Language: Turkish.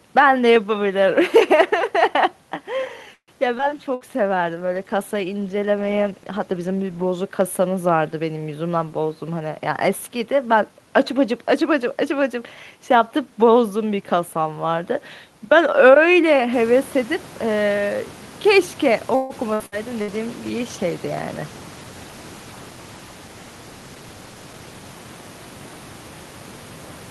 ben de yapabilirim. Ya ben çok severdim böyle kasayı incelemeyi. Hatta bizim bir bozuk kasamız vardı benim yüzümden bozdum hani. Ya eskiydi ben açıp açıp açıp açıp açıp açıp şey yaptım bozdum bir kasam vardı. Ben öyle heves edip Keşke okumasaydım dediğim bir şeydi yani.